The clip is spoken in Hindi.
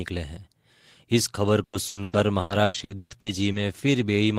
निकले हैं इस खबर को सुनकर महाराज शिवदत्त के जी में फिर बेईमानी